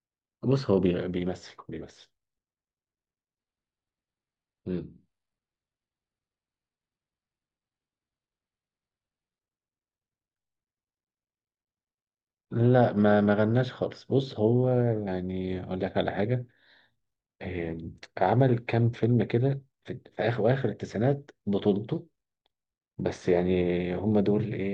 بص هو بي- بيمثل بيمثل مم. لا ما ما غناش خالص بص هو يعني اقول لك على حاجه آه، عمل كام فيلم كده في في اخر اخر التسعينات بطولته بس يعني هم دول ايه